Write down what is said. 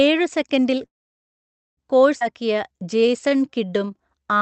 ഏഴു സെക്കൻഡിൽ കോഴ്‌സ് പൂർത്തിയാക്കിയ ജേസൺ കിഡും